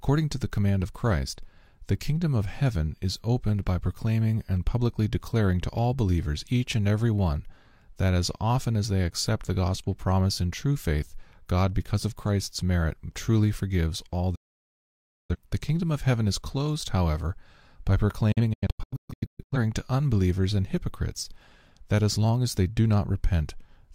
According to the command of Christ, the kingdom of heaven is opened by proclaiming and publicly declaring to all believers, each and every one, that as often as they accept the gospel promise in true faith, God, because of Christ's merit, truly forgives all The kingdom of heaven is closed, however, by proclaiming and publicly declaring to unbelievers and hypocrites that as long as they do not repent,